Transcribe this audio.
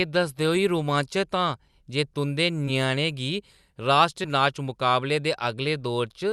एह् दसदे होई रोमांचत आं जे तुंʼदे ञ्याणे गी राश्ट्र नाच मकाबले दे अगले दौर च